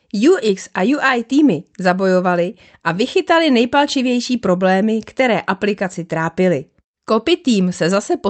UX a UI týmy zabojovali a vychytali nejpalčivější problémy, které aplikaci trápily. Copy tým se zase